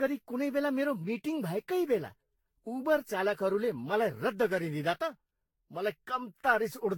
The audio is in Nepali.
गरी कुनै बेला मेरो मिटिङ भएकै बेला उबर चालकहरूले मलाई रद्द गरिदिँदा त मलाई कम्ता रिस